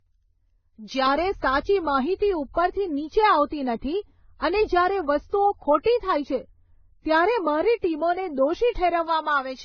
જ્યારે સાચી માહિતી ઉપરથી નીચે આવતી નથી અને જ્યારે વસ્તુઓ ખોટી થાય છે ત્યારે મારી ટીમોને દોષી ઠેરવવામાં આવે